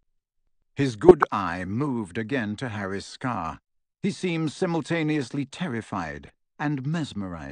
His good eye moved again to Harry's scar. He seems simultaneously terrified and mesmerized.